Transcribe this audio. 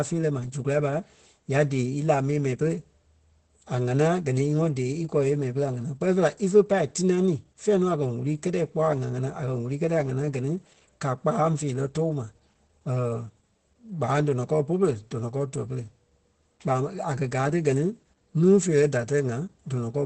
feerɛ ma zu kulâi ɓa ya dée í la mii yée mɛi pere a ŋánaa gɛ ní í ŋɔnɔ dée íkɔɔ yée mɛi pere a ŋanaa kpɛni fêi la ífe pai tînanii fɛ̀ɛ nɔ a kɛ̀ ŋ̀úrui kɛtɛ kpɔ́ a ŋ̀á ŋanaa. A kɛ̀ ŋ̀úrui kɛtɛ a ŋanaa gɛ ni ka kpaɣâŋ feerɛ too ma gbaɣâŋ tɔnɔ kɔɔ bôlu pere dɔnɔ kɔɔ tuɛ-pere. Kpa a kɛ̀ gaa tí gɛ ni núu feerɛ da tɛ̀ ŋa, dɔnɔ kɔɔ